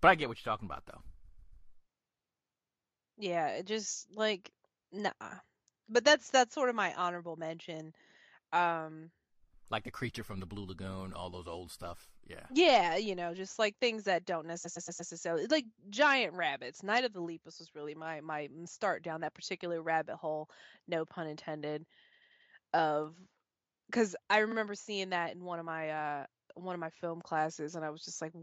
But I get what you're talking about, though. Yeah, just like nah. But that's that's sort of my honorable mention. Um like the creature from the Blue Lagoon, all those old stuff. Yeah. Yeah, you know, just like things that don't necessarily like giant rabbits. Night of the Lepus was really my my start down that particular rabbit hole, no pun intended, of because I remember seeing that in one of my uh one of my film classes and I was just like,